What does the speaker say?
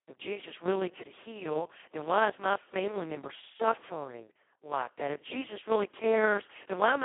If Jesus really could heal, then why is my family member suffering like that? If Jesus really cares, then why am